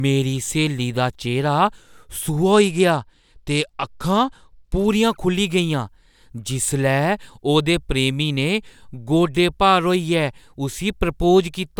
मेरी स्हेली दा चेह्‌रा सूहा होई गेआ ते अक्खां पूरियां खु'ल्ली गेइयां जिसलै ओह्दे प्रेमी ने गोडे भार होइयै उस्सी प्रपोज कीता।